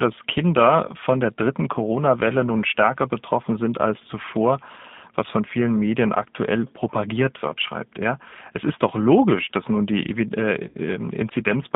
dass Kinder von der dritten Corona-Welle nun stärker betroffen sind als zuvor? was von vielen Medien aktuell propagiert wird, schreibt er. Es ist doch logisch, dass nun die äh, ähm, Inzidenz